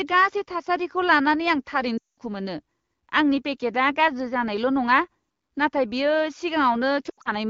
गासै थासारिखौ लानानै आं थारैनो दुखु मोनो। आंनि पेकेटआ गाज्रि जानायल' नङा, नाथाय बेयो सिगाङावनो खेवखानायमोन!